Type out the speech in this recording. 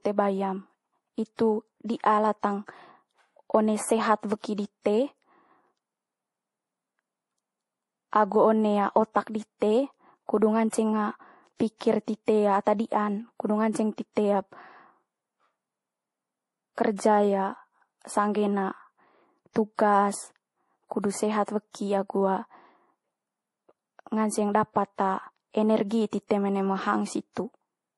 bayam itu di'a latang one sehat weki dite agu one otak dite kudu nganceng pikir tite ata di'an, kudu nganceng tite kerja sanggen tugas, kudu sehat weki agu nganceng dapat energi tite me ne mai hang situ.